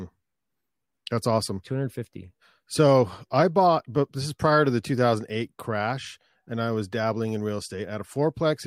Mm. That's awesome. 250. So I bought, but this is prior to the 2008 crash, and I was dabbling in real estate. I had a fourplex,